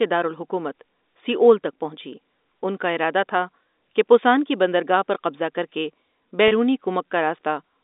کے دار الحکومت سیئول تک پہنچی اُن کا ارادہ تھا کہ پُسان کی بندرگاہ پر قبضہ کرکے بیرونی کُمک کا راست